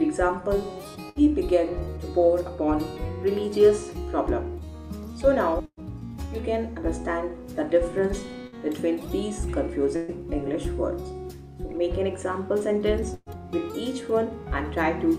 example, he began to pore upon religious problem. So now you can understand the difference between these confusing English words. So make an example sentence with each one and try to